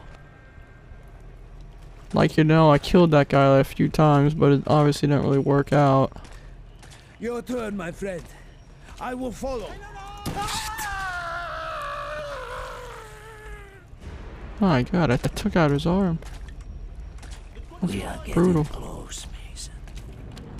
Like you know, I killed that guy a few times, but it obviously didn't really work out. Your turn, my friend. I will follow. My god, I, I took out his arm. brutal. Close,